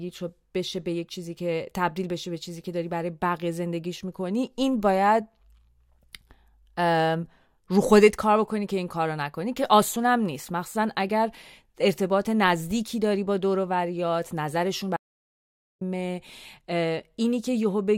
رو بشه به یک چیزی که تبدیل بشه به چیزی که داری برای بقیه زندگیش میکنی این باید رو خودت کار بکنی که این کار رو نکنی که آسونم نیست مخصوصا اگر ارتباط نزدیکی داری با دور و وریات نظرشون مهمه اینی که یهو